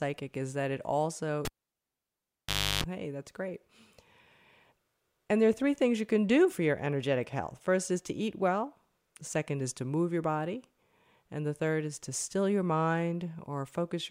psychic is that it also Hey, that's great. And there are three things you can do for your energetic health. First is to eat well, the second is to move your body, and the third is to still your mind or focus